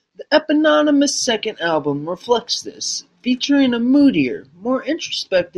The eponymous second album reflects this, featuring a moodier, more introspective